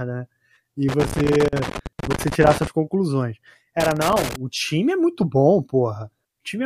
né? E você você tirar suas conclusões. Era não, o time é muito bom, porra. O time é